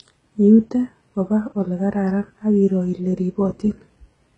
Iute koba olekararan akiroo ile ribotin